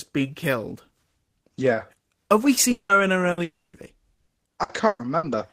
been killed. Yeah. Have we seen her in an earlier movie? I can't remember.